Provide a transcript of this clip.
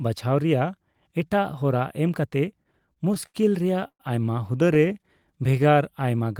ᱵᱟᱪᱷᱟᱣ ᱨᱮᱭᱟᱜ ᱮᱴᱟᱜ ᱦᱚᱨᱟ ᱮᱢᱠᱟᱛᱮ ᱢᱩᱥᱠᱤᱞ ᱨᱮᱭᱟᱜ ᱟᱭᱢᱟ ᱦᱩᱫᱟᱹ ᱨᱮ ᱵᱷᱮᱜᱟᱨ ᱟᱭᱢᱟᱜᱟᱱ